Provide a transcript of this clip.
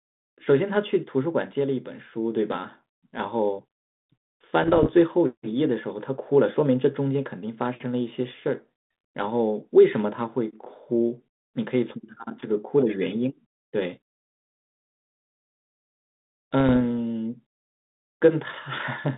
首先他去图书馆借了一本书，对吧？然后翻到最后一页的时候，他哭了，说明这中间肯定发生了一些事儿。然后为什么他会哭？你可以从他这个哭的原因，对，嗯，跟他